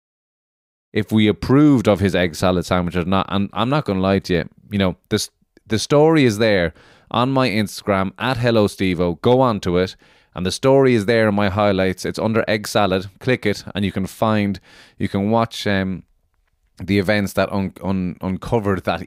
to see if we approved of his egg salad sandwich or not. And I'm not going to lie to you, you know, this the story is there on my Instagram at Hello Stevo. Go on to it. And the story is there in my highlights. It's under egg salad. Click it, and you can find, you can watch um, the events that un- un- uncovered that